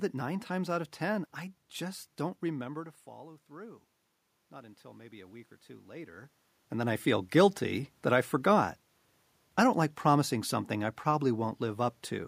that nine times out of ten, I just don't remember to follow through. Not until maybe a week or two later, and then I feel guilty that I forgot. I don't like promising something I probably won't live up to.